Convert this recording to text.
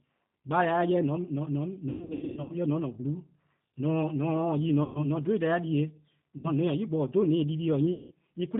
'Gbalor-a 'jeh :mor :on 'ble-ih :mor en :ne 'de :on 'bli :gluun on, :mor :on taa 'de 'yi, :on 'dhu-dih deh-a di-a, :on ta-ih 'yli-eh bo-a 'dhu :on ta-ih dii-deh+-a 'nyi en 'kwli